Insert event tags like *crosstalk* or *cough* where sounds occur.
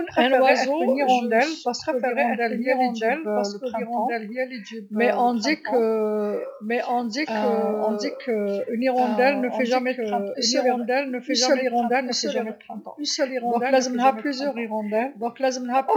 طائر، أفضّل أن أكون سنونوًا لأن السنونو هيا اللي جيب الربيع، يقولون ذلك *hesitation* يقولون إن السنونو لا يجلب سنونو واحد لا يجلب الربع، لذا عليها العديد